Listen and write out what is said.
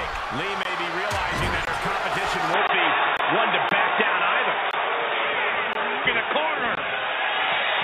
Lee may be realizing that her competition won't be one to back down the corner.